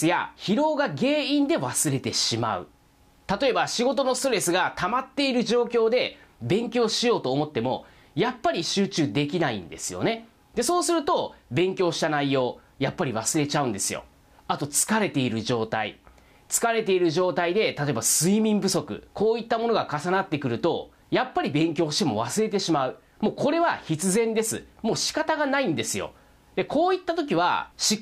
や疲労が原因で忘れてしまう。例えば仕事のストレスが溜まっている状況で勉強しようと思っても、やっぱり集中できないんですよね。で、そうすると、勉強した内容、やっぱり忘れちゃうんですよ。あと、疲れている状態。疲れている状態で、例えば睡眠不足、こういったものが重なってくると、やっぱり勉強しても忘れてしまう。もうこれは必然です。もう仕方がないんですよ。で、こういった時は、しっ